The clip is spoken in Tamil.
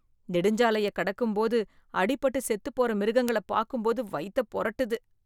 நெடுஞ்சாலையக் கடக்கும்போது அடிபட்டு செத்துப் போற மிருகங்களப் பாக்கும்போது வயித்தப் பொரட்டுது.